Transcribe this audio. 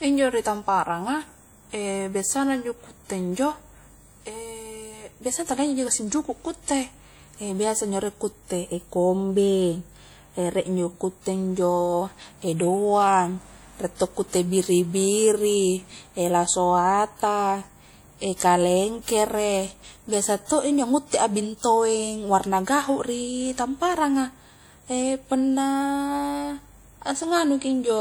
Injo ri tamparanga biasa na injo ku utte injo biasa tala ji injo gassing juku ku utte biasa injo riek ku utte kombeng, riek injo ku utte injo doang riek to ku utte biri-biri lasoata kalengkere biasa to injo nguttea bintoeng warna gahu ri tamparanga punna asenganu ki